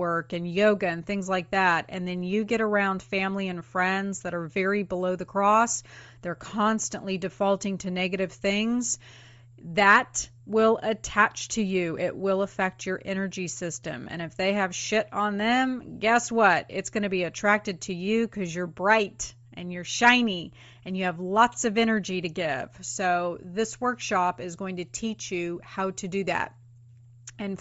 work and yoga and things like that. And then you get around family and friends that are very below the cross, they're constantly defaulting to negative things that will attach to you. It will affect your energy system. And if they have shit on them, guess what? It's going to be attracted to you because you're bright and you're shiny and you have lots of energy to give. So, this workshop is going to teach you how to do that. And